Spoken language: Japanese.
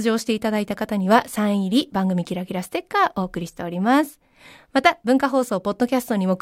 場していただいた方には3位入り番組キラキラステッカーお送りしております。また文化放送ポッドキャストにも